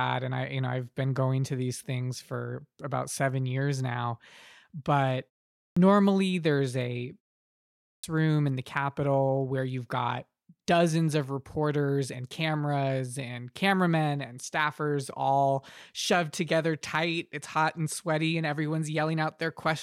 had, and I, you know, I've been going to these things for about seven years now. But normally, there's a room in the Capitol where you've got dozens of reporters and cameras and cameramen and staffers all shoved together tight. It's hot and sweaty, and everyone's yelling out their